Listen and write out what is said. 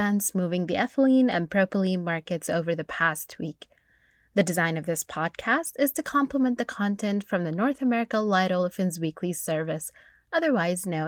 events moving the ethylene and propylene markets over the past week. The design of this podcast is to complement the content from the North America Light Olefins Weekly service, otherwise known